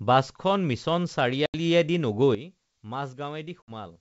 বাছখন মিছন চাৰিআলিয়েদি নগৈ মাজগাৱেঁদি সোমাল